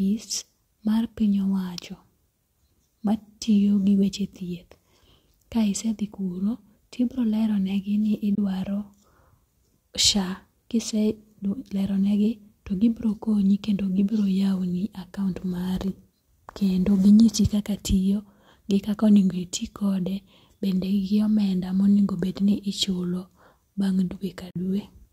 apis mar piny owacho matiyo gi weche thieth, ka isedhi kuro tibiro lero negi ni idwaro SHA kiseleronegi, to gibro konyi kendo gibiro yawoni akaont mari, kendo ginyisi kaka tiyo gi kaka onego iti kode, bende gi omenda monego bed ni ichulo bang' dwe ka dwe.